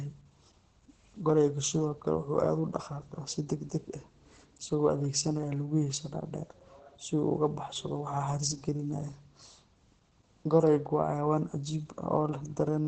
yahay, goraygu sidoo kale wuxuu aad u dhaqaaqaa si degdeg ah, isagoo adeegsanaya lugihiisa dhaadheer si uu uga baxsado waxa halis gelinaya. Goraygu waa xayawaan cajiib ah oo leh dareen